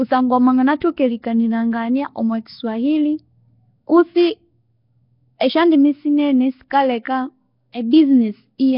kusangwa mwanganathoka erikanirangania, omwa kiswahili, kutsi esya ndimi sinene sikaleka ebusiness